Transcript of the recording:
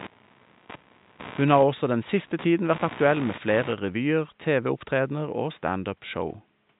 Hun har også den siste tiden vært aktuell med flere revyer, tv-opptredener og stand up-show.